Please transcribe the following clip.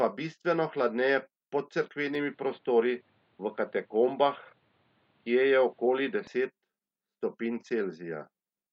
pa bistveno hladneje pod cerkvenimi prostori, v katakombah, kje je okoli deset stopinj Celzija.